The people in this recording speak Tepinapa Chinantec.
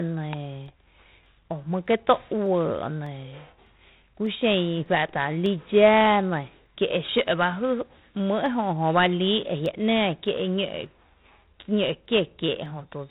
nɇ o jmý’ kié’ too’ uɇ’ nɇ, kúxen jua’ ta’ lí dxá nɇ kí e xǿ’ ba jý jmý’ ejö jöba líí ejia’ ‘nⱥⱥ kié’ ñǿ’ kie kieé’ jö dse